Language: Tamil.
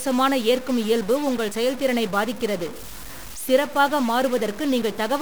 மோசமான ஏற்கும் இயல்பு உங்கள் செயல்திறனை பாதிக்கிறது, சிறப்பாக மாறுவதற்கு நீங்கள்